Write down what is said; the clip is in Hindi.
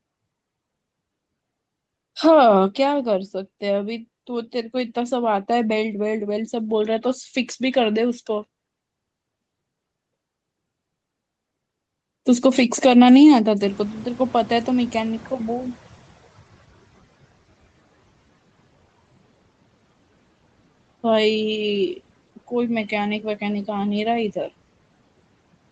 हाँ क्या कर सकते हैं अभी तो तेरे को इतना सब आता है बेल्ट बेल्ट बेल्ट सब बोल रहा है तो फिक्स भी कर दे उसको तो उसको फिक्स करना नहीं आता तेरे को तो तेरे को पता है तो मैकेनिक को बोल भाई कोई मैकेनिक वैकेनिक आ नहीं रहा इधर